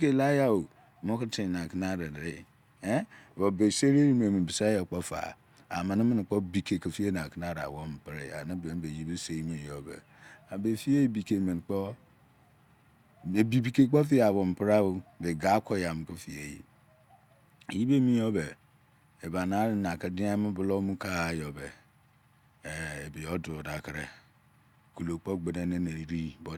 layiahe muketina kene ariye de ehn, but biseri eremene bise bra kpo ta boke ke piemaker ne amene awopreyi, ani bemibe akpo seimoeyibe beseri bike mini kpo ebikike kpo pienakene awomene kpo pregha o, be gakoyai mini kepieyo eyibe mibra be, ebane arinake diyan mo bulo omukagha yobe ebiyo dudake okilo kpo gbe neke eriyi but